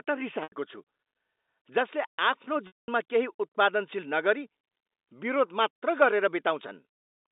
रिसाएको छु जसले आफ्नो जीवनमा केही उत्पादनशील नगरी विरोध मात्र गरेर बिताउँछन्।